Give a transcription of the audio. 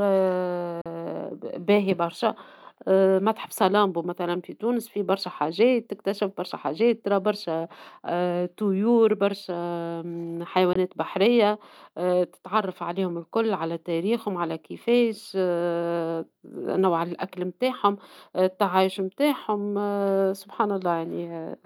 باهي برشا ، متحف صلامبو مثلا في تونس فيه برشا حاجات تكتشف برشا حاجات ترى برشا طيور ، برشا حيوانات بحرية تتعرف عليهم الكل على تاريخهم نوع الأكل نتاعهم ، التعايش نتاعهم سبحان الله ، يعني